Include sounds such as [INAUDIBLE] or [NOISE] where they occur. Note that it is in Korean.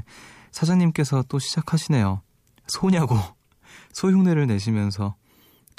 사장님께서 또 시작하시네요. 소냐고 [LAUGHS] 소흉내를 내시면서